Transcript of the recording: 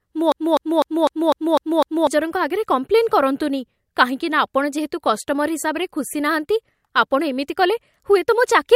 ମୁଁ ମ୍ୟାନେଜରଙ୍କ ଆଗରେ କମ୍ପ୍ଲେନ୍ କରନ୍ତୁନି, କାହିଁକିନା ଆପଣ ଯେହେତୁ କଷ୍ଟମର୍ ହିସାବରେ ଖୁସି ନାହାନ୍ତି, ଆପଣ ଏମିତି କଲେ, ହୁଏତ ମୋ' ଚାକିରି